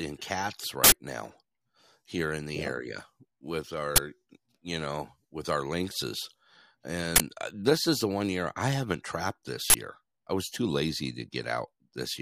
in cats right now here in the yeah. area with our, you know, with our lynxes. And uh, this is the one year I haven't trapped this year. I was too lazy to get out this